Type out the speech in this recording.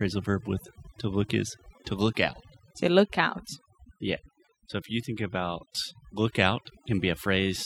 phrasal verb with to look is? To look out. To look out. Yeah. So if you think about look out can be a phrase